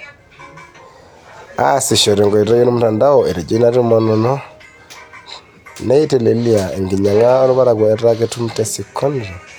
Aasisho tenkoitoi olmutandao, etejo ina tomonono, neitelelia enkinyang'a olparakuo etaa ketum tesikinoto